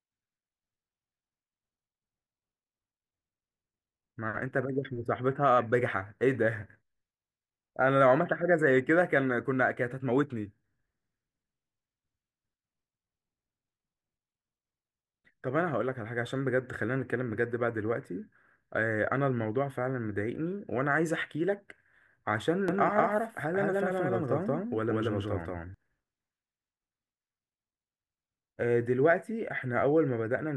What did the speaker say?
ما انت بجح وصاحبتها بجحة ايه ده انا لو عملت حاجة زي كده كان كنا كانت هتموتني طب انا هقول لك على حاجه عشان بجد خلينا نتكلم بجد بقى دلوقتي آه، انا الموضوع فعلا مضايقني وانا عايز احكي لك عشان اعرف هل انا فعلا غلطان ولا مش غلطان آه، دلوقتي احنا اول ما بدأنا